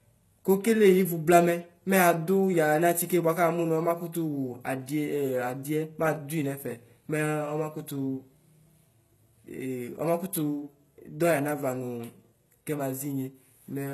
Kɔkele ivu blamɛ mɛ adu yanu atike buakamu nu oma kutu wu adiadiɛ maduɩ nɛfɛ mɛ ɔmakatʋ ɔmakutu dɔyanava nu kɛmazinye mɛ